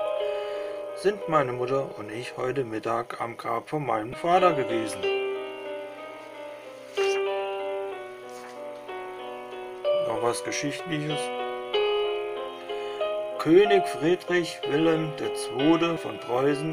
sind meine Mutter und ich heute Mittag am Grab von meinem Vater gewesen. noch was Geschichtliches. König Friedrich Wilhelm II. von Preußen